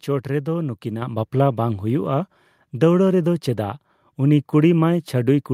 ᱪᱚᱴ ᱨᱮᱫᱚ ᱱᱩᱠᱤᱱᱟᱜ ᱵᱟᱯᱞᱟ ᱵᱟᱝ ᱦᱩᱭᱩᱜᱼᱟ ᱾ ᱫᱟᱹᱣᱲᱟᱹ ᱨᱮᱫᱚ ᱾ ᱪᱮᱫᱟᱜ ᱩᱱᱤ ᱠᱩᱲᱤ ᱢᱟᱭ ᱪᱷᱟᱹᱰᱣᱭᱤ